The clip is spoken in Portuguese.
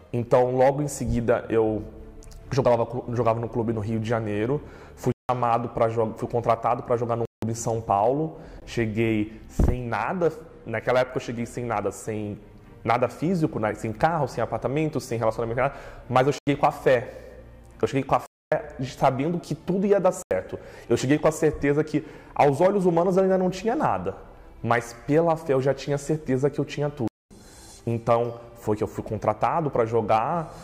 Então, logo em seguida, eu jogava, jogava no clube no Rio de Janeiro, Fui chamado para jogar, fui contratado para jogar num clube em São Paulo. Cheguei sem nada. Naquela época eu cheguei sem nada, sem nada físico, né? sem carro, sem apartamento, sem relacionamento, nada. mas eu cheguei com a fé. Eu cheguei com a fé de sabendo que tudo ia dar certo. Eu cheguei com a certeza que, aos olhos humanos, eu ainda não tinha nada, mas pela fé eu já tinha certeza que eu tinha tudo. Então, foi que eu fui contratado para jogar,